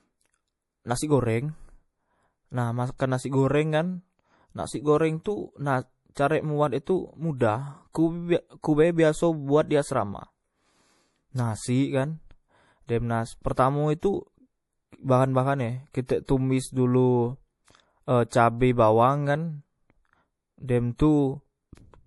nasi goreng nah makan nasi goreng kan nasik goreng tu na carek buat e tu mudah kum b ku be biaso buat di asrama nasik kan dem nas pertamo e tu nahan bahane kite tumes dulu e cabe bawang kan dem tu